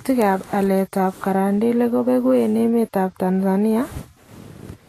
aletap karandelek kopeku eng' emetap Tanzania?